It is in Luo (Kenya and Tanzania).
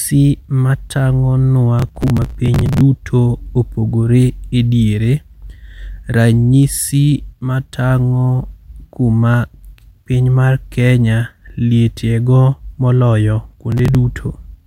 ma tang'onwa kuma piny duto opogore e diere, ranyisi ma tang'o kuma piny mar Kenya lietie go moloyo kuonde duto.